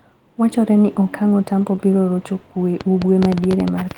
Wachore ni okang Otampo biro rocho kwee ugwe madiere mar Kenya.